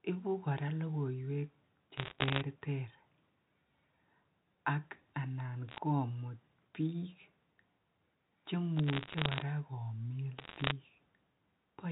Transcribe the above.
ibukora lokoiwek cheterter ak anan komut biik chemuche kora komiil biik,